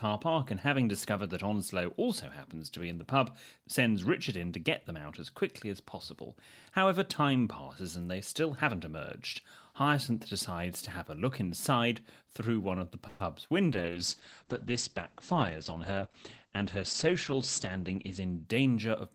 car park and, having discovered that Onslow also happens to be in the pub, sends Richard in to get them out as quickly as possible. However, time passes and they still haven't emerged. Hyacinth decides to have a look inside through one of the pub's windows, but this backfires on her, and her social standing is in danger of